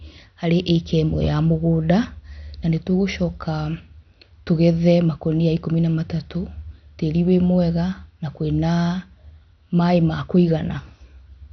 harĩ ĩka ĩmwe ya mũgũnda. Na nĩtũgũcoka tũgethe makũnia ikũmi na matatũ, tĩri wĩ mwega na kũrĩ na maaĩ ma kũigana.